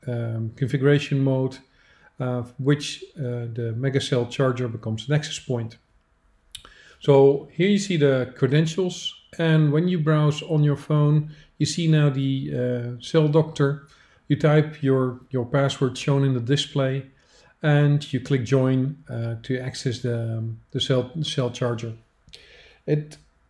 um, configuration mode, uh, which uh, the megacell charger becomes an access point. So here you see the credentials and when you browse on your phone, you see now the uh, cell doctor you type your, your password shown in the display and you click join uh, to access the, um, the cell, cell charger. It